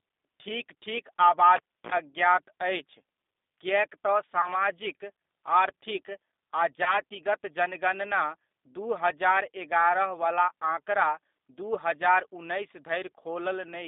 ठीक ठीक आबादी अज्ञात अछि, किएक तँ समाजिक, आर्थिक आ जातिगत जनगणना दू हजार एगारह वला आँकड़ा दू हजार उन्नैस धरि खोलल नहि